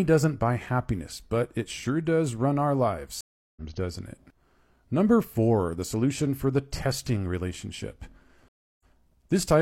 doesn't buy happiness, but it sure does run our lives sometimes, doesn't it? Number four, the solution for the testing relationship. This type